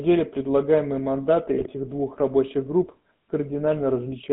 деле предлагаемые мандаты этих двух рабочих групп кардинально